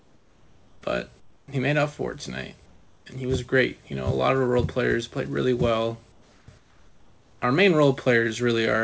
but he made up for it tonight. And he was great. You know, a lot of role players played really well. Our main role players really are